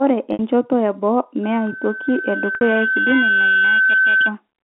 Ore enchoto e boo mee antoki edukuya e kidini naimaka Papa.